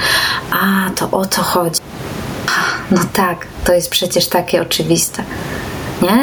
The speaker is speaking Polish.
A, to o to chodzi. no tak, to jest przecież takie oczywiste. Nie?